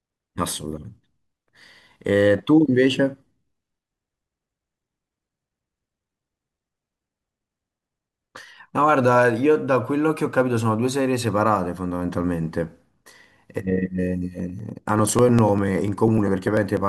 eh, assolutamente. E tu invece? No, guarda, io da quello che ho capito sono due serie separate fondamentalmente. Eh, eh, hanno solo il nome in comune perché ovviamente